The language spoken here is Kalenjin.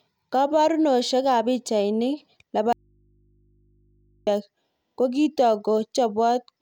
Kaparunoshek ap.pichainik, Lapatindet kukitok ko chopot